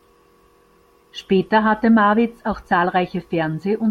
Später hatte Marwitz auch zahlreiche Fernseh- und